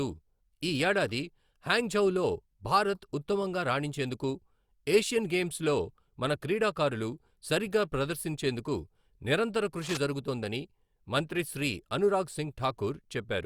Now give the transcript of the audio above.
ఈ ఏడాది హ్యాంగ్‌ఝౌలో భారత్ ఉత్తమంగా రాణించేందుకు ఏషియన్ గేమ్స్లో మన క్రీడాకారులు సరిగ్గా ప్రదర్శించేందుకు నిరంతర కృషి జరుగుతోందని మంత్రి శ్రీ అనురాగ్ సింగ్ ఠాకూర్ చెప్పారు.